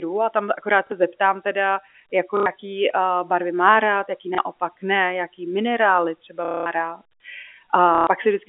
a tam akorát se zeptám teda, jako jaký barvy má rád, jaký naopak ne, jaký minerály třeba rád. A pak se vždycky